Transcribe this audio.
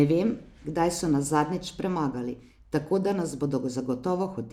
vem, kdaj so nas zadnjič premagali, tako da nas bodo zagotovo